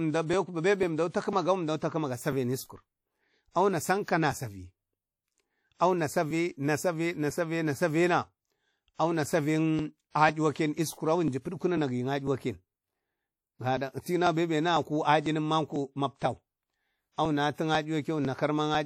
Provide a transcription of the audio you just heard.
da bembe emda takumagam emda takumaga savain eskwar awuna sanka wuna savay awuna savi na savi na save na save na awna saving ayuwaken eskwuran wuju pudkuna wuna gayi aduwaken, tinan be nahaku ayinin manko mabtan awuna tin ayuwaken awunati ayuwaken